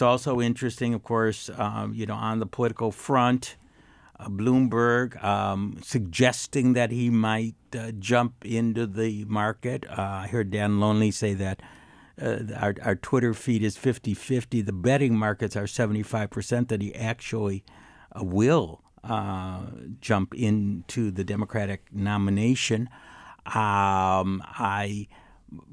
also interesting, of course, um, you know, on the political front, uh, Bloomberg um, suggesting that he might uh, jump into the market. Uh, I heard Dan Loney say that uh, our, our Twitter feed is 50 50. The betting markets are 75% that he actually uh, will uh, jump into the Democratic nomination. Um, I